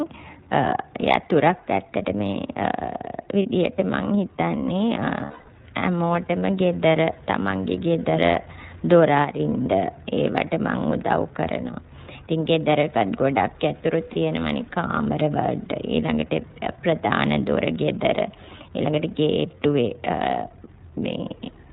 යතුරක් ඇත්තටම විදිහට මං හිතන්නේ හැමෝටම ගෙදර තමන්ගේ ගෙදර දොර අරින්ඩ ඒවට මං උදව් කරනවා. ඉතින් ගෙදරකත් ගොඩක් යතුරු තියනවා නේ. කාමර වලට. ඊළඟට ප්‍රධාන දොර ගෙදර. ඊළඟට ගේට්ටුවේ